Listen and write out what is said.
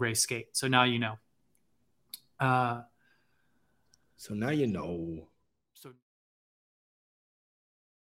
gray skate. So now you know. Uh, so now you know. So now you know right there. Uh,